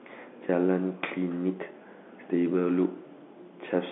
Jalan Klinik Stable Loop